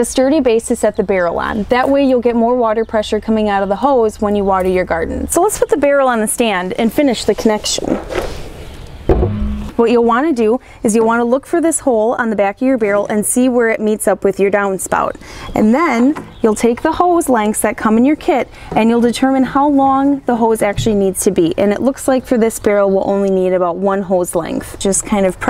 a sturdy base to set the barrel on. That way you'll get more water pressure coming out of the hose when you water your garden. So let's put the barrel on the stand and finish the connection. What you'll want to do is you'll want to look for this hole on the back of your barrel and see where it meets up with your downspout. And then you'll take the hose lengths that come in your kit and you'll determine how long the hose actually needs to be. And it looks like for this barrel we'll only need about one hose length. Just kind of